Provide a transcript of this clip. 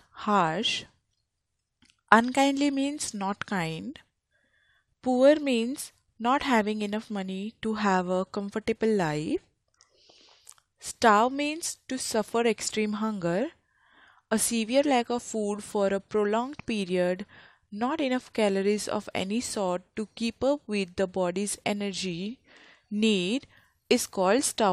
harsh. Unkindly means not kind. Poor means not having enough money to have a comfortable life. Starve means to suffer extreme hunger. A severe lack of food for a prolonged period, not enough calories of any sort to keep up with the body's energy need is called